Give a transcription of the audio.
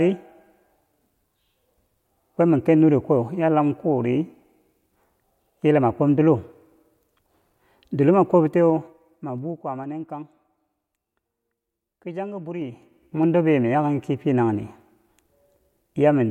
kwob man ker nure kuweu ya lam kuwe ri, yila ma kwob dilo dilo ma wobtiye mabu kwaamanin kang kichan ki buri mo dobye mi yaken ki fiye nanghene yama